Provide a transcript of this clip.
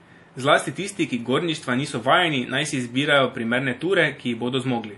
Zlasti tisti, ki gorništva niso vajeni, naj si izbirajo primerne ture, ki jih bodo zmogli.